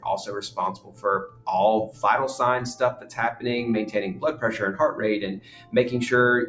also responsible for all vital sign stuff that's happening, maintaining blood pressure and heart rate, and making sure